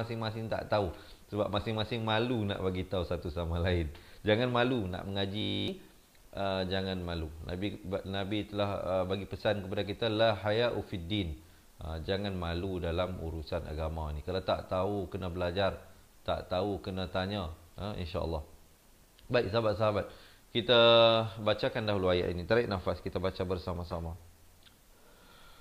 masing-masing tak tahu sebab masing-masing malu nak bagi tahu satu sama lain jangan malu nak mengaji uh, jangan malu nabi nabi telah uh, bagi pesan kepada kita la haya ufiddin uh, jangan malu dalam urusan agama ni kalau tak tahu kena belajar tak tahu kena tanya uh, insyaallah baik sahabat-sahabat kita bacakan dahulu ayat ini tarik nafas kita baca bersama-sama